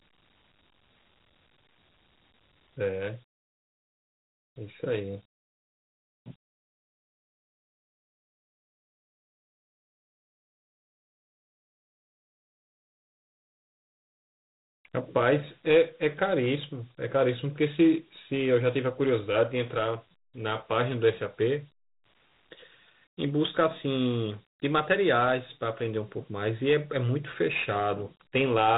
É, é isso aí. Rapaz, é, é caríssimo. É caríssimo porque se, se eu já tive a curiosidade de entrar na página do SAP, em busca assim de materiais para aprender um pouco mais e é, é muito fechado. Tem lá